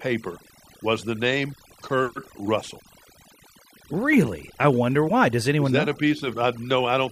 paper was the name Kurt Russell. Really? I wonder why. Does anyone Is that know? a piece of I, no, I don't